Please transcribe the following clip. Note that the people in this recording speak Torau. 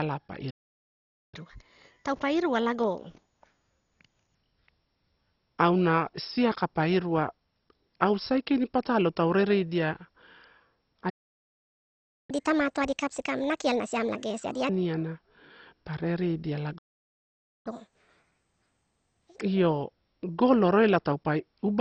pa irua. Taupa irua lago, auna siaka pa irua, au saike ini patalo tau redidia, adi tamato, adi capsikam, nakia ela na siamela gesi, adi aniana pa reridia lago io golo roila taupe u